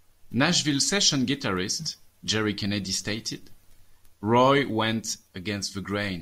Nashville session guitarist Jerry Kennedy stated, Roy went against the grain.